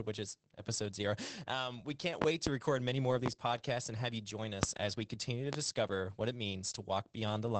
which is episode zero. Um, we can't wait to record many more of these podcasts and have you join us as we continue to discover what it means to walk beyond the